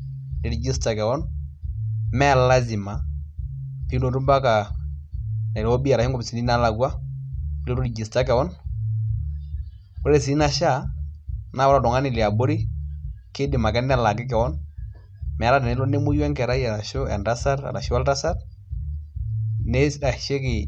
ni register kewon melasima pilotu mbaka nairobi nkopisini nalakwa pilotu ai register kewon ore si ina sha ore oltungani leabori kidim ake nelaaki kewon metaa tenelo nemoyu enkerai ashu entasat ashi oltasat neitashieki